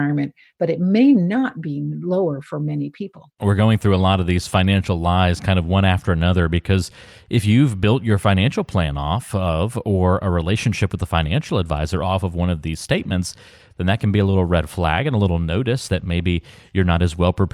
retirement, but it may not be lower for many people. We're going through a lot of these financial lies kind of one after another because if you've built your financial plan off of or a relationship with a financial advisor off of one of these statements, then that can be a little red flag and a little notice that maybe you're not as well prepared